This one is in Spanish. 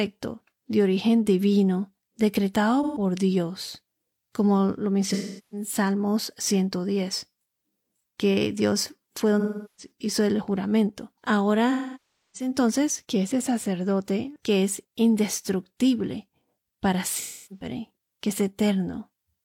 perfecto, de origen divino, decretado por Dios, como lo mencioné Salmos 110, que Dios fue donde hizo el juramento. Ahora entonces que ese sacerdote que es indestructible para siempre, que es eterno,